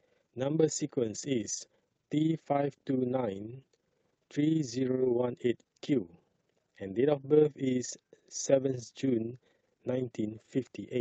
Number sequence IS T five two nine three Zero one eight Q and Date of birth IS seventh June nineteen fifty eight